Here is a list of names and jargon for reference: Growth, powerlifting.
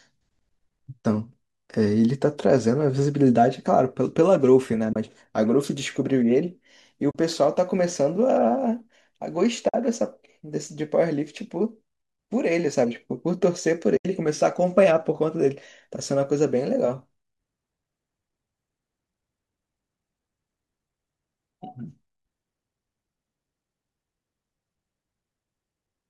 Então, é, ele tá trazendo a visibilidade, claro, pel- pela Growth, né? Mas a Growth descobriu ele e o pessoal tá começando a, a gostar dessa, desse, de powerlift por, por ele, sabe? Tipo, por torcer por ele, começar a acompanhar por conta dele. Tá sendo uma coisa bem legal.